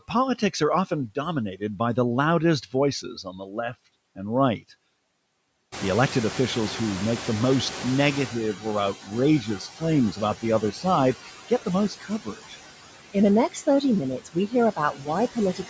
politics are often dominated by the loudest voices on the left and right. The elected officials who make the most negative or outrageous claims about the other side get the most coverage. In the next 30 minutes, we hear about why political